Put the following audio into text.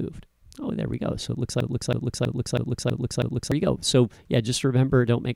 removed. Oh, there we go. So it looks like you go. So yeah, just remember, don't make